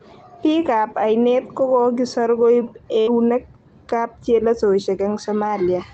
Bik kap ainet kokokisor koyob euneg kap chelesoshek eng Somalia.